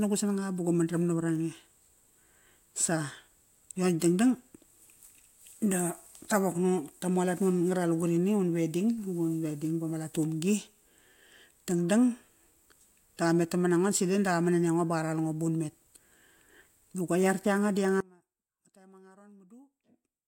na gu sanangaqa ba gu madaram navar ange, sa. Yo natk dangdang da ta wok nu, ta mualat nun ngara lugurini, un wedding, un wedding bama latumgi. Dangdang da qamet tamanango si dangdang da qa man nani ango lo qa ral ngo bun met. Di gua iar yanga di yanga